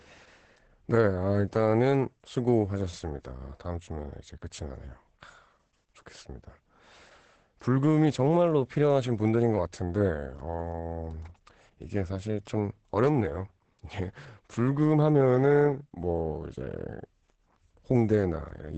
네, 아, 일단은 수고하셨습니다. 다음 주면 이제 끝이 나네요. 좋겠습니다. 불금이 정말로 필요하신 분들인 것 같은데 어, 이게 사실 좀 어렵네요. 불금 하면은 뭐 이제 홍대나 이런